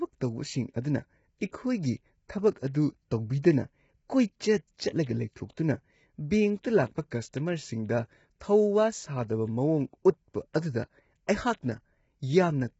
ꯇꯧꯕꯁꯤꯡ ꯑꯗꯨꯅ ꯑꯩꯈꯣꯏꯒꯤ ꯊꯕꯛ ꯑꯗꯨ ꯇꯧꯕꯤꯗꯅ ꯀꯣꯏꯆꯠ-ꯆꯠꯂꯒ ꯂꯩꯊꯣꯛꯇꯨꯅ ꯕꯦꯡꯛꯇ ꯂꯥꯛꯄ ꯀꯁꯇꯃꯔꯁꯤꯡꯗ ꯊꯧꯋꯥ-ꯁꯥꯗꯕ ꯃꯋꯣꯡ ꯎꯠꯄ ꯑꯗꯨꯗ ꯑꯩꯍꯥꯛꯅ ꯌꯥꯝꯅ